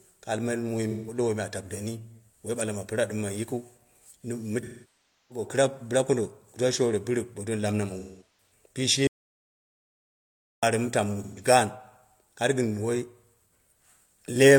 ɓale ma pira ɗɨm ma yikiu. Kara ɓala ma mite kɨrap bɨra kondo duwa shore bɨrɨk ba doni lamɨm mongo u bishimi ɓane mu mu tama gaan, har gɨn woi leem